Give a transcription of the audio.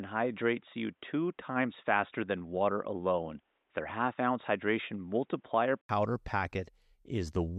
hydrates you two times faster than water alone. Their half ounce hydration multiplier powder packet is the